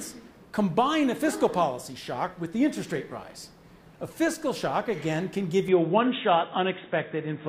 combine a fiscal policy shock with the interest rate rise. A fiscal shock, again, can give you a one-shot unexpected